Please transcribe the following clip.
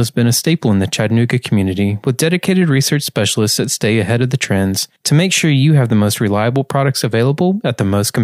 has been a staple in the Chattanooga community with dedicated research specialists that stay ahead of the trends to make sure you have the most reliable products available at the most